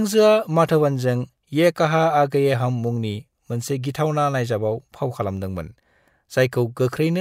बिथांजोआ माधवनजों "ये कहां आ गए हम" मुंनि मोनसे गिथावना नायजाबाव फाव खालामदोंमोन, जायखौ गोख्रैनो